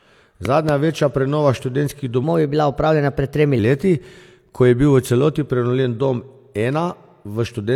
Zadnja večja prenova študentskih domov je bila opravljena pred tremi leti, ko je bil v celoti prenovljen dom I v študentskem